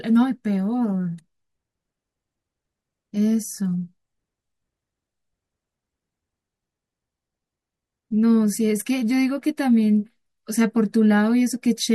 no, y peor, eso. No, sí, es que yo digo que también, o sea, por tu lado y eso qué